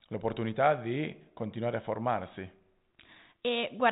l'opportunità di continuare a formarsi. E guarda,